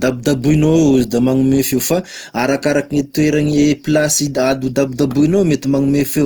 dabodabohinao eo izy da magnome feo fa arakaraky gne toeragne plasy ad- idabodabohanao mety magnome feo